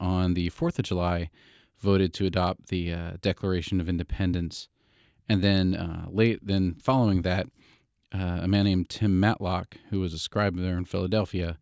on the 4th of July, voted to adopt the uh, Declaration of Independence, and then uh, late then following that, uh, a man named Tim Matlock, who was a scribe there in Philadelphia,